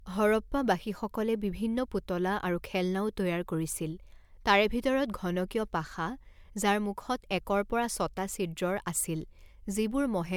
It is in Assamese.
হৰপ্পাবাসীসকলে বিভিন্ন পুতলা আৰু খেলনাও তৈয়াৰ কৰিছিল তাৰে ভিতৰত ঘনকীয় পাশা যাৰ মুখত একৰ পৰা ছটা ছিদ্ৰৰ আছিল যিবোৰ